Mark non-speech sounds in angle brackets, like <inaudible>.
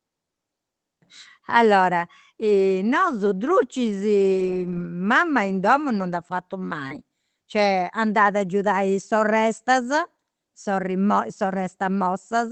Allora, <hesitation> nosu drucis, mama in domu non nd'at fatu mai, cioè, andat agiudai is sorrestas, <hesitation> sorrestas Mossasa,